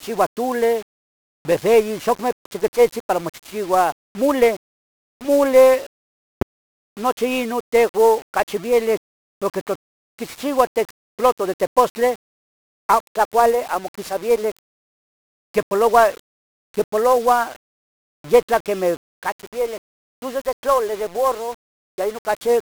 mochihchiva atuli, vehvei xocmeh,. tziquitzitzin para mochihchiva mule, mule noche inun tehoun. cachi vielic, porque tlo ticchivah tec, ploto de tepostle, tla,. tlacuale amo quisa vielec, quipoloua, quipoloua yehtla quemeh, cachi vielec. tod de tlo de borroh ya inun cachi,